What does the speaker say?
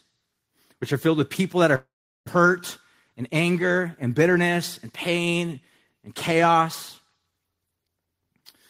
which are filled with people that are hurt and anger and bitterness and pain and chaos.